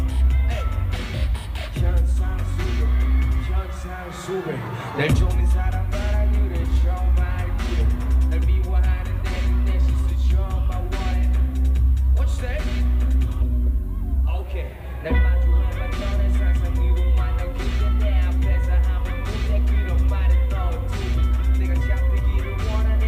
They told me